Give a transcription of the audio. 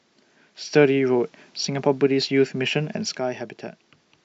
Sturdee Road Singapore Buddhist Youth Mission and Sky Habitat